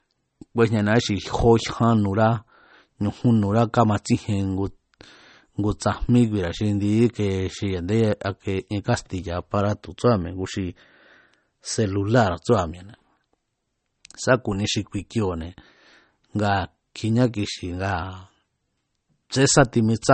kúéjñania xi jó jyán nurá, ñujún nurá kamatsíjien ngu ngu tsajmí kuira̱ xi ndi íke xi a̱ndé ienkástiya̱ te̱ aparato̱ tsúa̱ mi̱e̱ xi seluláa̱r tsúa̱ mi̱e̱ne̱ sa ku̱ni xi kui kioo̱ne̱ ngaa̱ kjiña kixi̱ ngaa̱ tsénsa